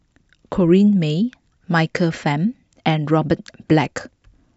Corrinne May Michael Fam and Robert Black